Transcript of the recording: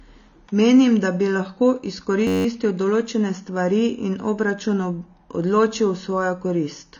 Menim, da bi lahko izkoristil določene stvari in obračun odločil v svojo korist.